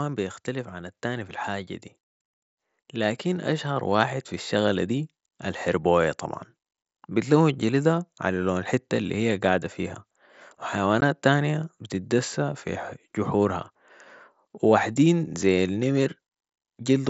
بيختلف عن التاني في الحاجه دي ، لكن اشهر واحد في الشغلة دي الحربويه طبعا. بتلون جلدها علي لون الحته الهي قاعده فيها وحيوانات تانيه بتدسي في جحرها وواحدين ذي النمر جلده